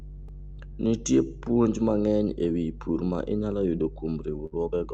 Nitie puonj mang'eny e wi pur ma inyalo yudo kuom riwruogego.